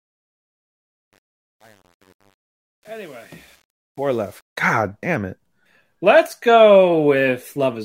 or Ayako? Yeah, Ayano, I think is her name. Anyway, four left. God damn it. Let's go with Love is